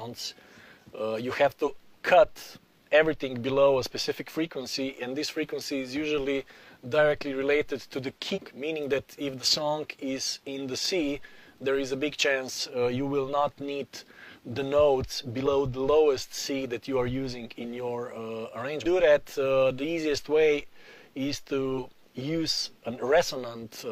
sounds, you have to cut everything below a specific frequency, and this frequency is usually directly related to the meaning that if the song is in the C, there is a big chance uh, you will not need the notes below the lowest C that you are using in your uh, arrangement. do that? Uh, the easiest way is to use a resonant